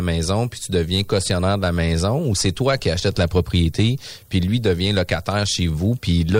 maison, puis tu deviens cautionnaire de la maison, ou c'est toi qui achètes la propriété, puis lui devient locataire chez vous, puis là,